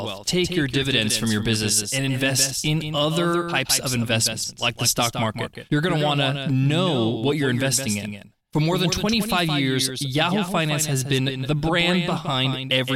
wealth, take your dividends from your business and invest in other types of investments like the stock market, you're going to want to know what you're investing in. For more than 25 years, Yahoo Finance has been the brand behind